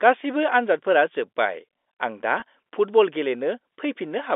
गासिबो आनजादफोरा जोब्बाय, आं दा फुटबल गेलेनो फैफिन्नो